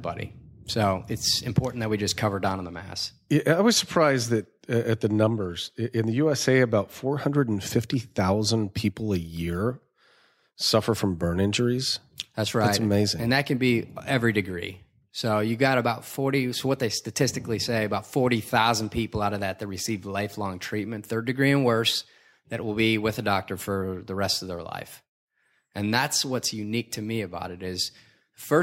everybody. So it's important that we just cover down on the mass. I was surprised that uh, at the numbers in the USA, about 450,000 people a year suffer from burn injuries. That's right. That's amazing. And that can be every degree. So you got about 40, so what they statistically say, about 40,000 people out of that that receive lifelong treatment, third degree and worse, that will be with a doctor for the rest of their life. And that's what's unique to me about it is First